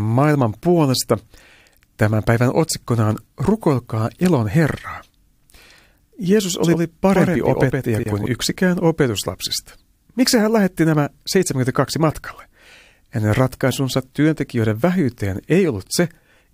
maailman puolesta. Tämän päivän otsikkona on Rukoilkaa elon Herraa. Jeesus oli parempi opettaja kuin yksikään opetuslapsista. Miksi hän lähetti nämä 72 matkalle? Hänen ratkaisunsa työntekijöiden vähyyteen ei ollut se,